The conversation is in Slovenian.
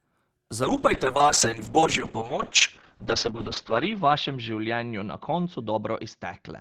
Zaupajte vase in v Božjo pomoč, da se bodo stvari v vašem življenju na koncu dobro iztekle.